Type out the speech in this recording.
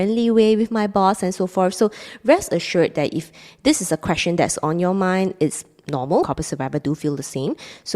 friendly way with my boss and so forth so rest assured that if this is a question that's on your mind it's normal corporate survivor do feel the same so